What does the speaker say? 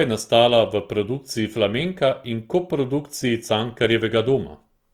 je nastala v produkciji Flamenka in koprodukciji Cankarjevega doma.